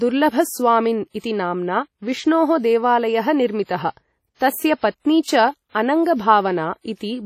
दुर्लभस्वामिन् इति नाम्ना विष्णोः देवालयः निर्मितः, तस्य पत्नी च अनङ्गभावना इति